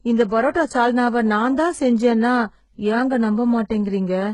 இந்த புரோட்டா சால்னாவ நான்தான் செஞ்சேன்னா ஏங்க நம்பமாட்டேங்கறீங்க...